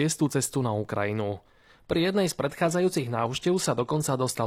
šiestu cestu na Ukrajinu. Pri jednej z predchádzajúcich návštev sa dokonca dostal